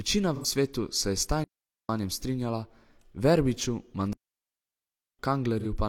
Večina svetu se je s tajnim glasovanjem strinjala, Verbiču mandat Kanglerju pa